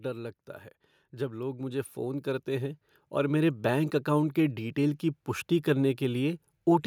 डर लगता है जब लोग मुझे फ़ोन करते हैं और मेरे बैंक अकाउंट के डीटेल की पुष्टि करने के लिए